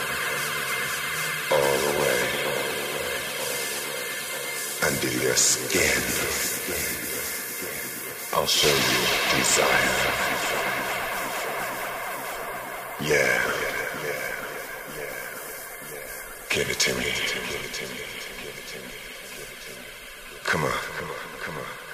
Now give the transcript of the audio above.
all the way under your skin. I'll show you desire. Yeah. Give it to me. Come on. Come on.